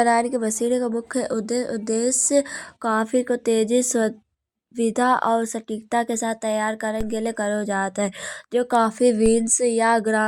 बनान की मशीन को मुख्य उद्देश्य कॉफी को तेजी से सीधा और सटीकता के साथ तैयार करण के लाए करो जात है। जो काफी बीन्स या